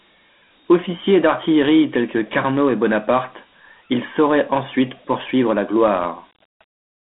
Officier d'artillerie tel que Carnot et Bonaparte, il saurait ensuite poursuivre la gloire.